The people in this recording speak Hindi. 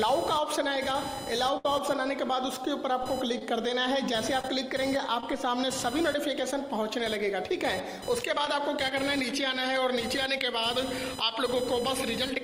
अलाउ का ऑप्शन आएगा अलाउ का ऑप्शन आने के बाद उसके ऊपर आपको क्लिक कर देना है जैसे आप क्लिक करेंगे आपके सामने सभी नोटिफिकेशन पहुँचने लगेगा ठीक है उसके बाद आपको क्या करना है नीचे आना है और नीचे आने के बाद आप लोगों को बस रिजल्ट